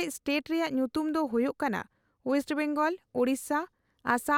state ᱨᱮᱭᱟᱜ ᱧᱩᱛᱩᱢ ᱫᱚ ᱦᱩᱭᱩᱜ ᱠᱟᱱᱟᱼ ᱚᱭᱮᱥᱴ ᱵᱮᱝᱜᱚᱞ, ᱳᱲᱤᱥᱥᱟ, ᱟᱥᱟᱢ,